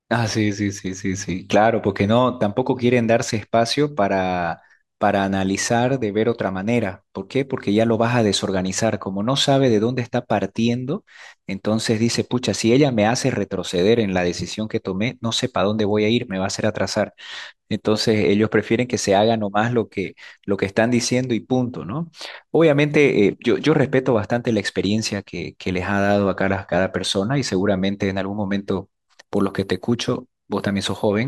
Ah, sí, sí, sí, sí, sí, claro, porque no, tampoco quieren darse espacio para, para analizar de ver otra manera. ¿Por qué? Porque ya lo vas a desorganizar. Como no sabe de dónde está partiendo, entonces dice, pucha, si ella me hace retroceder en la decisión que tomé, no sé para dónde voy a ir, me va a hacer atrasar. Entonces ellos prefieren que se haga nomás lo que, lo que están diciendo y punto, ¿no? Obviamente eh, yo, yo respeto bastante la experiencia que, que les ha dado a cada, cada persona y seguramente en algún momento, por los que te escucho, vos también sos joven,